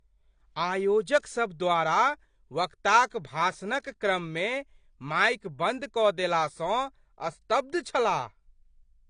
आयोजकसभ द्वारा वक्ताक भाषणक क्रम मे माइक बन्द कऽ देला सँ स्तब्ध छलाह।